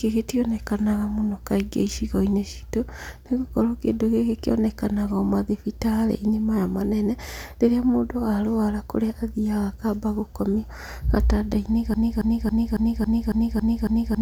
gĩtionekanaga mũno kaingĩ icigo-inĩ citũ, nĩ gũkorwo kĩndũ gĩkĩ kĩonekaga o mathibitarĩ-inĩ maya manene, rĩrĩa mũndũ arũara kũrĩa athiaga akamba gũkomio gatanda-inĩ agĩtangĩkĩrwo